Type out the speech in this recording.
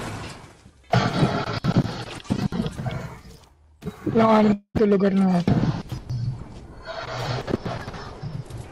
lang alam to lugar na ito.